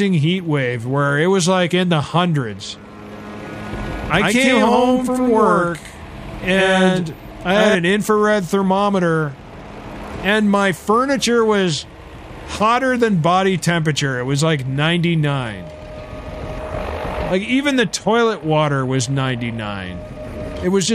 heat wave where it was like in the hundreds. I came home from work and I had an infrared thermometer and my furniture was hotter than body temperature. It was like 99. Like even the toilet water was 99. It was